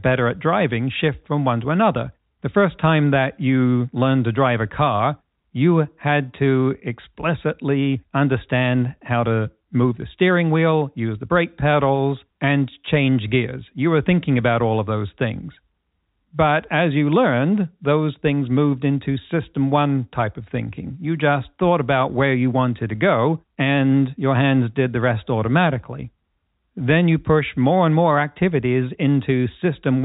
better at driving shift from one to another. The first time that you learned to drive a car, you had to explicitly understand how to move the steering wheel, use the brake pedals, and change gears. You were thinking about all of those things. But as you learned, those things moved into system one type of thinking. You just thought about where you wanted to go, and your hands did the rest automatically. Then you push more and more activities into system